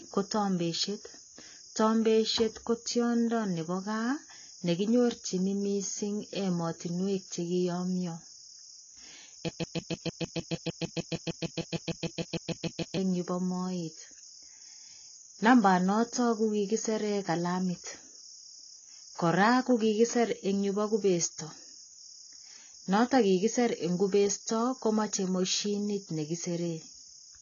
ko tanbesiet. Tambesiet ko tiondo nebo kaa nekinyorjini missing emotunwek che kiyamnya. eng yupo moet. Namba noto kokikisire kalamit. Kora kokikisir eng yubo kubesto. Moto kikisir eng kubesto komachei mashinit nekisirei.